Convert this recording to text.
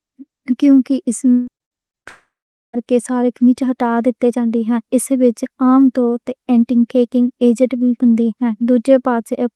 کیونکہ اس نوں کرکے سارے کیمیکلز ہٹا دتے جان دے نیں۔ اس وچ عام طور تے اینٹی کیکنگ ایجنٹس وی شامل ہندے نیں۔ دوجھے پاسے